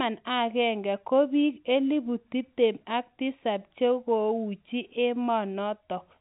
ak akenge ko biik elpu tiptem ak tisab che kouchi emoo notok